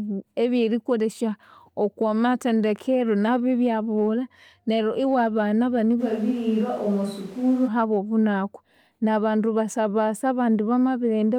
bu ebyerikolesya okwamathendekeru nabyu ibyabulha. Neryo iwabana abana ibabirilhwa omwamasukuru ahabwobunakwa. Nabandu basabasa abandi bamabirighenda